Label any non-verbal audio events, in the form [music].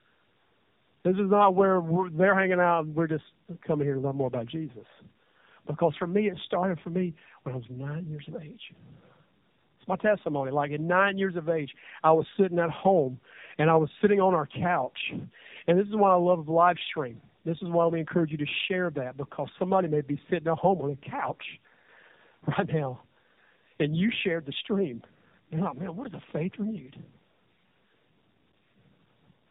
This is not where they're hanging out and we're just coming here to learn more about Jesus. Because for me, it started for me when I was nine years of age. It's my testimony. Like at nine years of age, I was sitting at home and I was sitting on our couch. And this is why I love live stream. This is why we encourage you to share that because somebody may be sitting at home on a couch [laughs] right now and you shared the stream they like, man, what is a faith renewed?